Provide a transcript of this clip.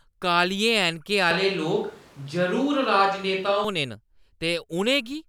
कालियें ऐनकें आह्‌ले लोक जरूर राजनेता होने न ते उʼनेंगी